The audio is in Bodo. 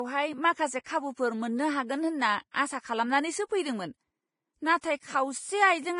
बेवहाय माखासे खाबुफोर मोन्नो हागोन होन्ना आसा खालामनानैसो फैदोंमोन, नाथाय खावसे आइजें